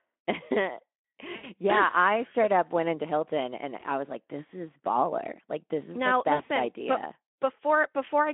yeah, I straight up went into Hilton and I was like, this is baller. Like this is now, the best listen, idea. B- before before I